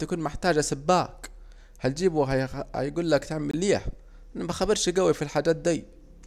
تكون محتاجة سباك، هتجيبوا وهيجولك هتعمل ايه، مخبرش جوي في الحاجات ديه